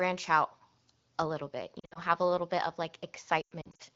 branch out a little bit, you know, have a little bit of like excitement